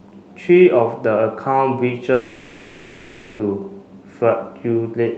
three of the account breaches to